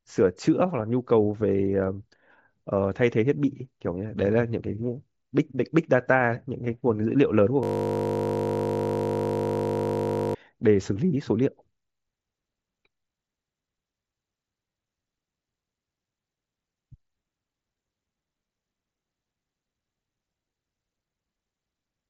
sửa chữa hoặc là nhu cầu về ờ, ờ, thay thế thiết bị kiểu như thế. đấy là những cái big big big data những cái nguồn dữ liệu lớn của để xử lý số liệu